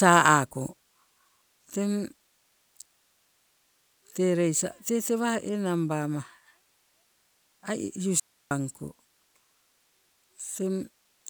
saa ako. Teng tee leisa tewa enangbama ai using bangko, teng